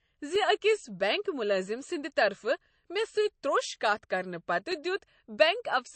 ز أکس بینک ملٲزم سندِ طرفہٕ مےٚ سۭتۍ تروٚش کتھ کرنہٕ پتہٕ دیُت بینک